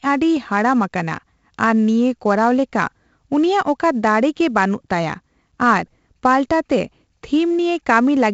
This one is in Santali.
ᱟᱹᱰᱤᱭ ᱦᱟᱲᱟᱢ ᱟᱠᱟᱱᱟ ᱟᱨ ᱱᱤᱭᱟᱹ ᱠᱚᱨᱟᱣ ᱞᱮᱠᱟ ᱩᱱᱤᱭᱟᱜ ᱚᱠᱟ ᱫᱟᱲᱮ ᱜᱮ ᱵᱟᱹᱱᱩᱜ ᱛᱟᱭᱟ ᱟᱨ ᱯᱟᱞᱴᱟ ᱛᱮ ᱵᱷᱤᱢ ᱱᱤᱭᱟᱹ ᱠᱟᱹᱢᱤ